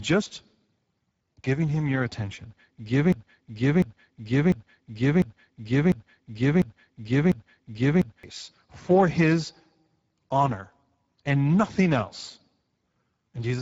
just giving Him your attention, giving face for His honor and nothing else. And Jesus